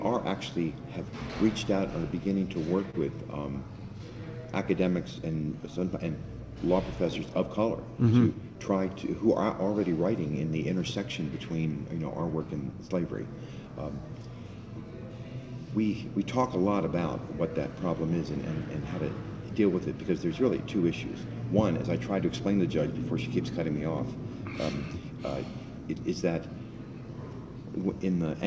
are actually have reached out and are beginning to work with um, academics and and law professors of color mm-hmm. to try to who are already writing in the intersection between you know our work and slavery. Um, we we talk a lot about what that problem is and, and, and how to deal with it because there's really two issues. One, as I tried to explain to the judge before she keeps cutting me off, um, uh, it, is that in the